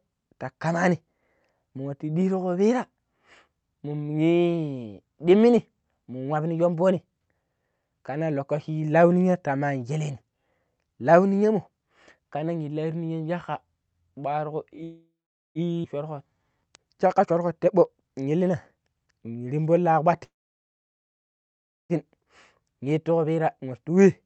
ta kamani mun watu ɗii ti kupira mun ɗimini mun wabbu ni shomboni kamin lokoshi lau ninya ta maan shelle ni lau ninyan mo kannan illan ri ninya ni shakka ƙwarugo ii ashorgo shakka shorgo tebo yillina nn rimbon la kwatin yitu kupira watu wai